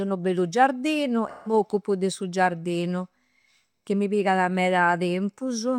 unu bellu giardinu m'occuppu de su giardinu, chi mi pigada meda tempusu.